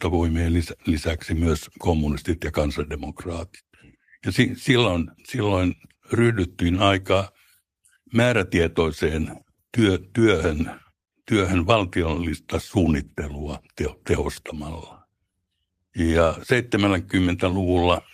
keskustavoimien lisäksi myös kommunistit ja kansandemokraatit. Ja silloin, silloin ryhdyttiin aika määrätietoiseen työ, työhön, työhön valtiollista suunnittelua tehostamalla. Ja 70-luvulla,